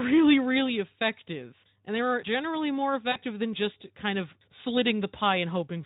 really, really effective. And they were generally more effective than just kind of slitting the pie and hoping